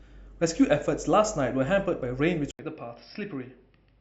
rescue efforts last night were hampered by rain which made the paths slippery